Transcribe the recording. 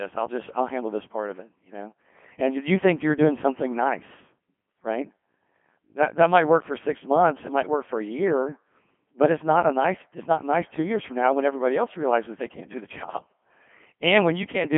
this. I'll just I'll handle this part of it, you know. And you, you think you're doing something nice, right? That that might work for 6 months, it might work for a year, but it's not a nice it's not nice 2 years from now when everybody else realizes they can't do the job. And when you can't do